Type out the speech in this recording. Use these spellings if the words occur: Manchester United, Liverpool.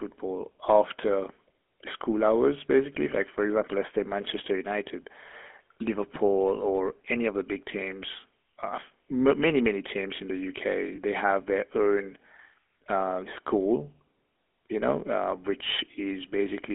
football after school hours, basically. Like, for example, let's say Manchester United, Liverpool, or any of the big teams, uh, many, many teams in the UK, they have their own uh, school, you know, uh, which is basically